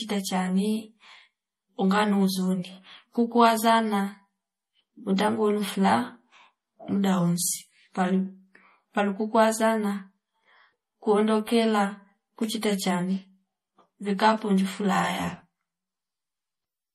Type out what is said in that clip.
tachani unga nuu uzuni kukuwazana utangulu fulaha mdaa wonsi palip palukukuwazana kuondokela kuchi techani vikapunju fulaha ya